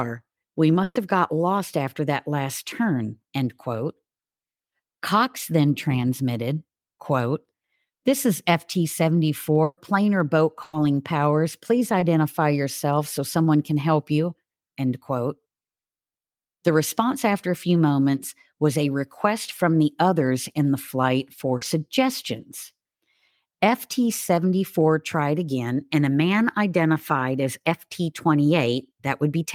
are. We must have got lost after that last turn, end quote. Cox then transmitted, quote, this is FT 74, or boat calling powers. Please identify yourself so someone can help you. End quote. The response after a few moments was a request from the others in the flight for suggestions. FT 74 tried again, and a man identified as FT 28, that would be Taylor,